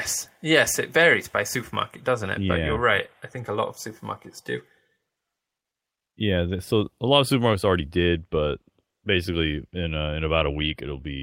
yes, it varies by supermarket, doesn't it? Yeah. But you're right. I think a lot of supermarkets do. Yeah, so a lot of supermarkets already did, but basically in uh, in about a week it'll be